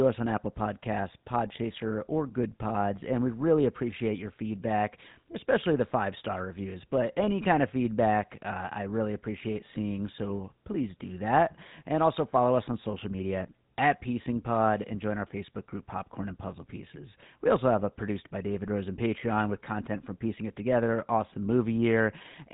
us on Apple Podcasts, Podchaser, or Goodpods. And we really appreciate your feedback, especially the five star reviews. But any kind of feedback, uh, I really appreciate seeing. So please do that. And also follow us on social media at Piecing Pod and join our Facebook group Popcorn and Puzzle Pieces. We also have a produced by David Rosen Patreon with content from Piecing It Together, Awesome Movie Year,